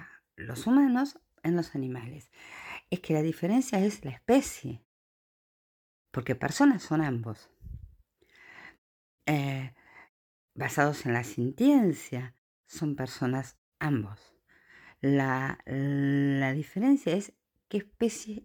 los humanos en los animales. Es que la diferencia es la especie, porque personas son ambos. Eh, basados en la sintiencia, son personas ambos. La, la diferencia es qué especie